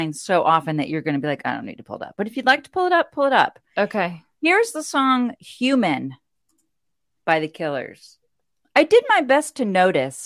lines so often that you're gonna be like, I don't need to pull it up. But if you'd like to pull it up, pull it up. Okay. Here's the song Human by the Killers. I did my best to notice